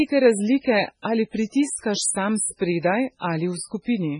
velike razlike, ali pritiskaš sam spredaj ali v skupini.